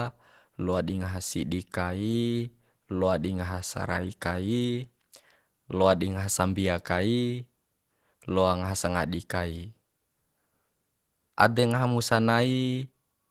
loa di ngaha sidi kai loa di ngaha sarai kai loa di ngaha sambia kai loa ngaha sangadi kai ade ngaha mu sanai